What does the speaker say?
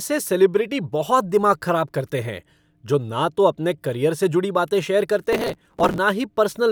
ऐसे सेलिब्रिटी बहुत दिमाग खराब करते हैं जो ना तो अपने करियर से जुड़ी बातें शेयर करते हैं और ना ही पर्सनल